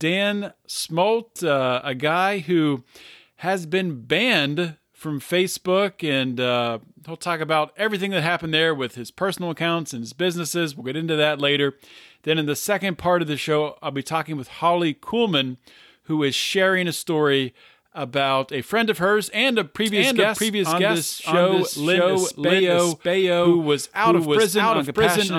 Dan Smolt, uh, a guy who has been banned from Facebook, and uh, he'll talk about everything that happened there with his personal accounts and his businesses. We'll get into that later. Then, in the second part of the show, I'll be talking with Holly Kuhlman, who is sharing a story about a friend of hers and a previous guest on this show, Lynn Espejo, who was out of prison on compassionate